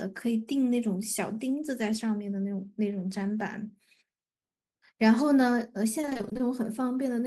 的，可以钉那种小钉子在上面的那种那种砧板。然后呢，呃，现在有那种很方便的那